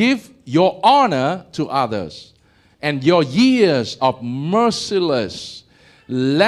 give your honor to others, and your years of merciless, lest